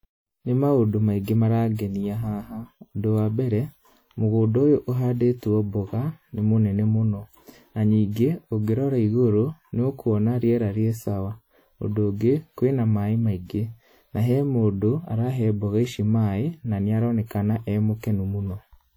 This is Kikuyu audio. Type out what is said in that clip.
Nĩ maũndũ maingĩ marangenia haha. Ũndũ wa mbere mũgũnda ũyũ ũhandĩtwo mboga nĩ mũnene mũno, na ningĩ ũngũrora igũrũ nĩũkuona rĩera rĩ sawa. Ũndũ ũngĩ, kwĩna maĩ maingĩ, na he mũndũ arahe mboga ici maĩ na nĩaronekana e mũkenu mũno.